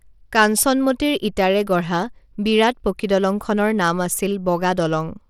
কাঞ্চনমতীৰ ইটাৰে গঢ়া বিৰাট পকীদলংখনৰ নাম আছিল বগা দলং